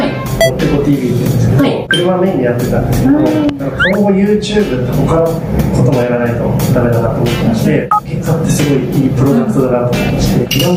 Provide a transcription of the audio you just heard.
い。モテコ TV って言うんですけど、はい、車メインでやってたんですけど、はい、な今後 YouTube っ他のこともやらないとダメだなと思ってまして、結果ってすごいいいプロダクトだなと思ってまして、いろん